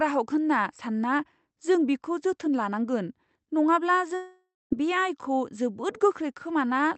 ग्राहक होन्ना सान्ना, जों बिखौ जोथोन लानांगोन, नङाब्ला बे आयखौ जोबोद गोख्रै खोमाना